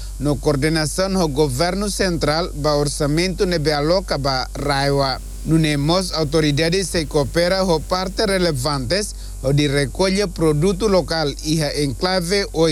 no coordenação do governo central ba orçamento nebe aloca ba raiwa. Nunemos autoridades se coopera com parte relevantes o de recolhe produto local e a enclave o